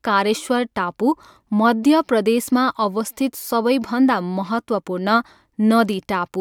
ओमकारेश्वर टापु, मध्य प्रदेशमा अवस्थित सबैभन्दा महत्त्वपूर्ण नदी टापु